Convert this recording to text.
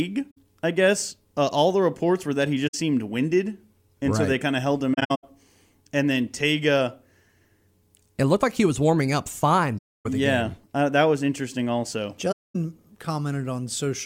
I guess. Uh, all the reports were that he just seemed winded, and right. so they kind of held him out. And then Tega. It looked like he was warming up fine the yeah, game. Yeah, uh, that was interesting also. Justin commented on social